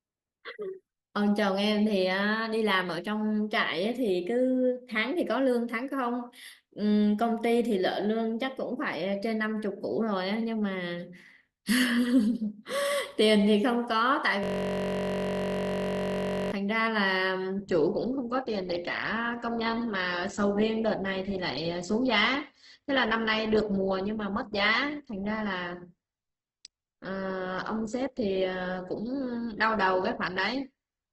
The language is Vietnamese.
Ông chồng em thì á, đi làm ở trong trại ấy, thì cứ tháng thì có lương tháng không Ừm, công ty thì lợi lương chắc cũng phải trên năm chục củ rồi á nhưng mà tiền thì không có tại thành ra là chủ cũng không có tiền để trả công nhân mà sầu riêng đợt này thì lại xuống giá thế là năm nay được mùa nhưng mà mất giá thành ra là ờ, ông sếp thì ờ, cũng đau đầu cái khoản đấy